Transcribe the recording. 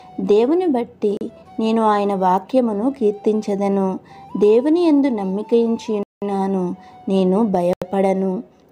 దేవుని బట్టి నేను ఆయన వాక్యమును కీర్తించదను దేవుని ఎందు నమ్మికయించి ఉన్నాను నేను భయపడను